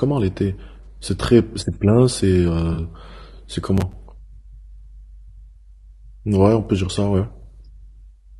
comment l'été? C'est très, c'est plein, c'est euh, C'est comment? Ouais, on peut dire ça, ouais.